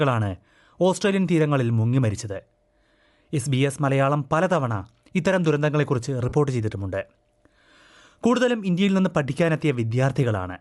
Australian തീരങ്ങളിൽ മുങ്ങി മരിച്ചത് എസ് ബി എസ് മലയാളം പലതവണ ഇത്തരം ദുരന്തങ്ങളെക്കുറിച്ച് റിപ്പോർട്ട് ചെയ്തിട്ടുമുണ്ട് കൂടുതലും ഇന്ത്യയിൽ നിന്ന് പഠിക്കാനെത്തിയ വിദ്യാർത്ഥികളാണ്